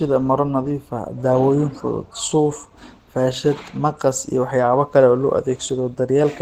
sidaa mara nadif ah, dawoyin fudud, suuf, fashad, maqas iyo waxyabo kale oo loo adegsado daryelka